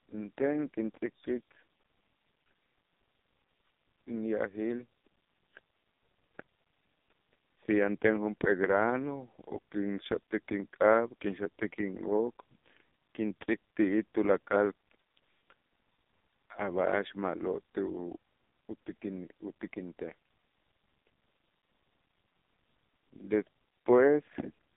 Inten kintz'äkik inyajil si yanten junp'ee grano o kinxot'ik ink'ab', kinxot'ik in'ok, kitz'ik ti'ij tulakal a' b'a'ax ma'lo' tu utikin utikintej, despues